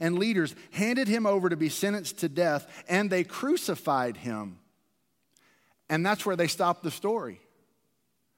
and leaders handed him over to be sentenced to death, and they crucified him. And that's where they stopped the story.